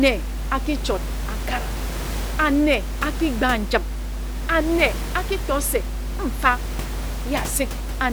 akitor se mfa ye asik ame